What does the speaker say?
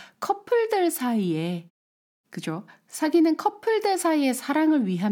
커플들 사이에 그죠? 사귀는 커플들 사이의 사랑을 위한